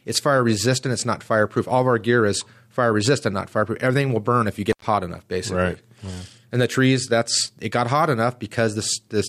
it's fire resistant. It's not fireproof. All of our gear is fire resistant, not fireproof. Everything will burn if you get hot enough, basically. Right. Yeah. And the trees, that's it got hot enough because this this